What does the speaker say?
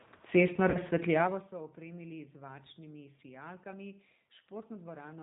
Cestno razsvetljavo so opremili z varčnimi sijalkami, športno dvorano